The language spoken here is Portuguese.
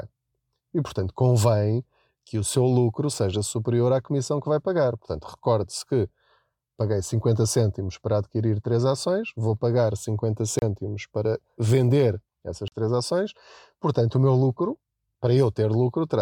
E, portanto, convém que o seu lucro seja superior à comissão que vai pagar. Portanto, recorde-se que paguei 50 cêntimos para adquirir três ações, vou pagar 50 cêntimos para vender essas três ações, portanto, o meu lucro, para eu ter lucro, terá